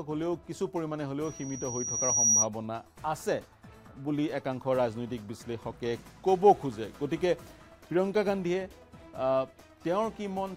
হ'লেও কিছু পৰিমাণে হ'লেও সীমিত হৈ থকাৰ সম্ভাৱনা আছে বুলি একাংশ ৰাজনৈতিক বিশ্লেষকে ক'ব খোজে গতিকে প্ৰিয়ংকা গান্ধীয়ে তেওঁৰ কি মন